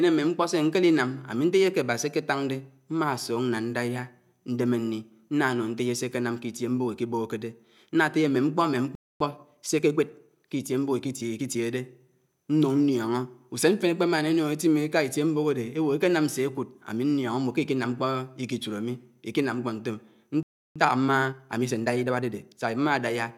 mmé mkpó sé áñkéùnám ámì ñtéyéré ábá sé éketáñ dé. mmá siùk nná ñdáyá. ñdémé nni, nná téyé mme. mkpó mmé mkpó sé éké gwéd k’ítíé mbògò ìkìtíé íkítíegé dé. nuñ ñíóñó ùsen mfén ékpémáná énùnó étimé étá ítíé mbògò ádé éwò ékénam sé ùkùd? ámí ñíoñó mbó kíkí námkó íkíturò mí íkinám mkpó ñtòm. ñtàk ámáá ámísé ñdáyá ídáb ádédé, sàdé mmádáyá